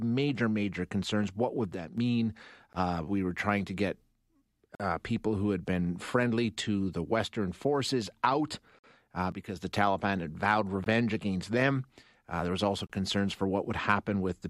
major, major concerns. What would that mean? Uh, we were trying to get uh, people who had been friendly to the Western forces out uh, because the Taliban had vowed revenge against them. Uh, there was also concerns for what would happen with the